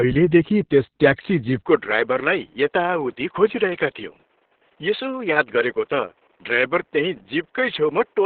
कहिलेदेखि त्यस ट्याक्सी जिपको ड्राइभरलाई यताउति खोजिरहेका थियौँ, यसो याद गरेको त ड्राइभर त्यहीँ जिपकै छेउमा